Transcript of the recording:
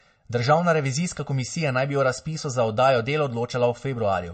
Državna revizijska komisija naj bi o razpisu za oddajo del odločala v februarju.